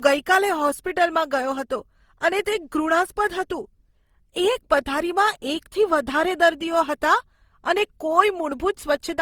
ગઈકાલે હોસ્પિટલમાં ગયો હતો અને તે ઘૃણાસ્પદ હતું. એક પથારીમાં એકથી વધારે દર્દીઓ હતાં અને કોઈ મૂળભૂત સ્વચ્છતાનું